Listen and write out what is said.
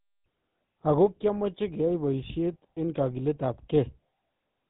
Ako kiamache keyai boisiet en kagilet ab kee